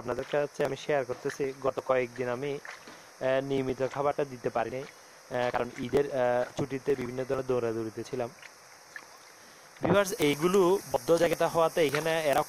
আপনাদের কাছে আমি শেয়ার করতেছি গত কয়েকদিন আমি নিয়মিত খাবারটা দিতে পারিনি কারণ ঈদের ছুটিতে বিভিন্ন ধরনের দৌড়াদৌড়িতে ছিলাম ভিউয়ার্স এইগুলো বদ্ধ জায়গাটা হওয়াতে এখানে এরা